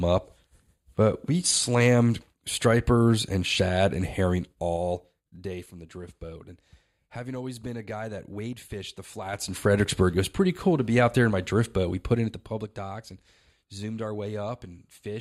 up, but we slammed stripers and shad and herring all day from the drift boat. And having always been a guy that wade fished the flats in Fredericksburg, it was pretty cool to be out there in my drift boat. We put in at the public docks and zoomed our way up and fished